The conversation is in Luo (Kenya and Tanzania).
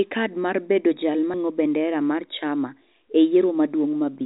kad mar bedo jal ma ting'o bendera mar chama e yiero maduong'